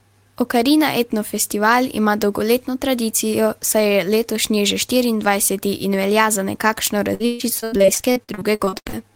Okarina etno festival ima dolgoletno tradicijo, saj je letošnji že štiriindvajseti, in velja za nekakšno različico blejske Druge godbe.